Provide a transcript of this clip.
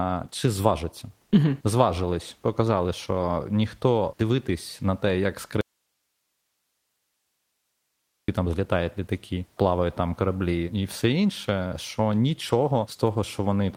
чи зважиться Угу. Зважились, показали, що ніхто дивитись на те, як з Криму звітом злітають літаки, плавають там кораблі і все інше, що нічого з того, що вони